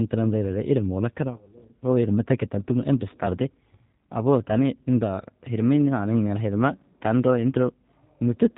tira » yindigire ilim walla kira u roo hirime te kee tani tômu ru entes tardi. Au buu ru tani inta hirime înni hananiŋ? Yimare hirima tan ntoo ini tira mûto